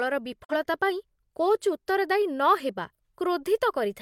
ଦଳର ବିଫଳତା ପାଇଁ କୋଚ୍ ଉତ୍ତରଦାୟୀ ନହେବା କ୍ରୋଧିତ କରିଥାଏ।